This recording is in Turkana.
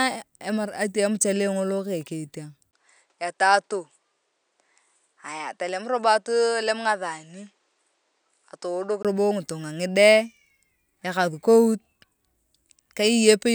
emchele ngolo ke eketeng etatoou aaya atolem robo ngitunga ngide ekaskout keyeyi